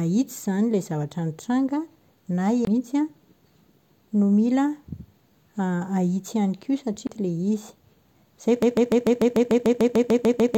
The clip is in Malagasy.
ahitsy izany ilay zavatra nitranga na ianao mihitsy no mila ahitsy ihany koa satria nety ilay izy. Izay fa